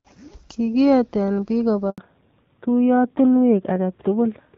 kikiete biik koba tuyiotinwek age tugul